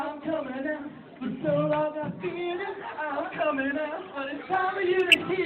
I'm coming out, but so long I feel it. I'm coming out, but it's time for you to hear